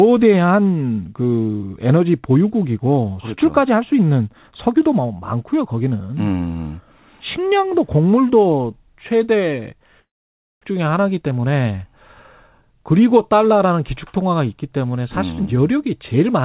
거대한 그 에너지 보유국이고 그렇죠. 수출까지 할 수 있는 석유도 많고요 거기는 음. 식량도 곡물도 최대 중의 하나이기 때문에 그리고 달러라는 기축통화가 있기 때문에 사실은 음. 여력이 제일